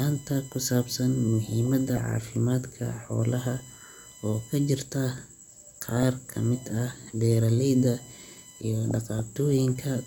la’aan ku saabsan muhiimada caafimaadka xoolaha oo ka jirta qaar ka mid ah beeraleyda iyo dhaqatooyinka